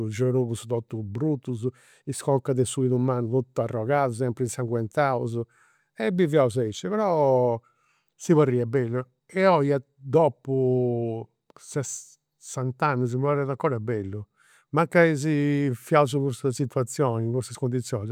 i' genugus totu brutus, is concas de su 'idu mannu totu arrogada, sempri insanguentaus. E biviaus aici, però si parriat bellu e oi, dopu sessant'annus mi parrit 'ncora bellu, mancai si fiaus in cussa situazioni, in cussas cundizionis,